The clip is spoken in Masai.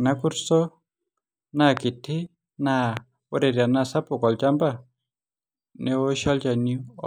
ena kurto naa kiti naa ore tenaa sapuk olchamba neoshi olchani